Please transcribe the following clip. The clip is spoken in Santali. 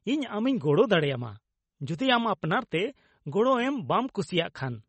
ᱤᱧ ᱟᱢᱤᱧ ᱜᱚᱲᱚ ᱫᱟᱲᱮ ᱟᱢᱟ ᱡᱩᱫᱤ ᱟᱢ ᱟᱯᱱᱟᱨ ᱛᱮ ᱜᱚᱲᱚ ᱮᱢ ᱵᱟᱢ ᱠᱩᱥᱤᱭᱟᱜ ᱠᱷᱟᱱ ᱾